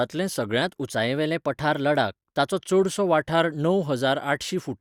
सगळ्यांत उंचायेवेलें पठार लडाख, ताचो चडसो वाठार णव हजार आठशी